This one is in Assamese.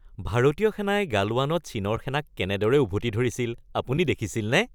ভাৰতীয় সেনাই গালৱানত চীনৰ সেনাক কেনেদৰে উভতি ধৰিছিল আপুনি দেখিছিলনে?